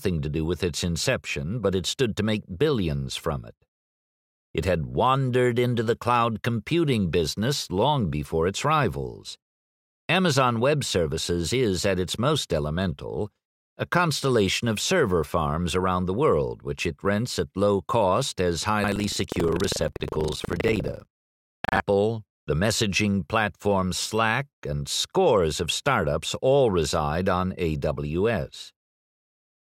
nothing to do with its inception, but it stood to make billions from it. It had wandered into the cloud computing business long before its rivals. Amazon Web Services is, at its most elemental, a constellation of server farms around the world, which it rents at low cost as highly secure receptacles for data. Apple, the messaging platform Slack, and scores of startups all reside on AWS.